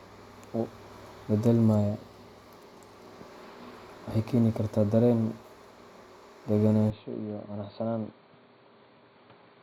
u beddelmaya, waxay keeni kartaa dareen degganaansho iyo qanacsanaan.